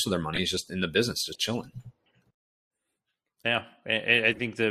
of their money is just in the business, just chilling. Yeah, I think the